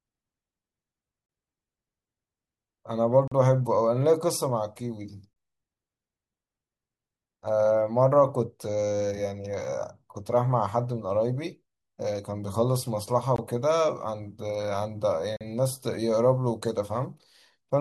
انا برضو احبه او انا ليا قصه مع الكيوي دي آه مره كنت آه يعني آه كنت رايح مع حد من قرايبي آه كان بيخلص مصلحه وكده عند آه عند يعني الناس يقرب له وكده فاهم